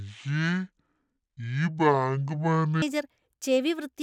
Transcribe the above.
അയ്യേ . ഈ bank manager ചെവി